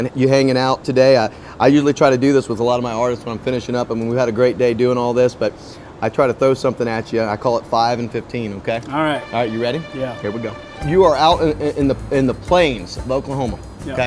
You hanging out today. I, I usually try to do this with a lot of my artists when I'm finishing up. I mean, we've had a great day doing all this, but I try to throw something at you. I call it five and 15, okay? All right. All right, you ready? Yeah. Here we go. You are out in, in the in the plains of Oklahoma, yeah. okay?